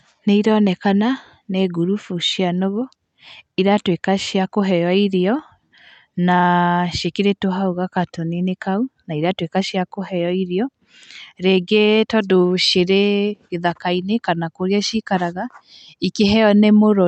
Nĩ ironekana, nĩ ngurubu cia nũgũ, iratuĩka cia kũheyo irio, na ciĩkĩrĩtwo hau gakatoni-inĩ kau, na igatuĩka cia kũheyo irio. Rĩngĩ tondũ cirĩ gĩthaka-inĩ kana kũrĩa ciikaraga, ikĩheyo nĩ mũrori,